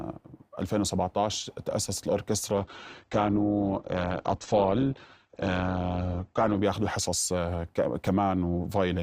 2017 تأسست الأوركسترا كانوا آه، أطفال آه، كانوا بياخذوا حصص آه، كمان وفايلن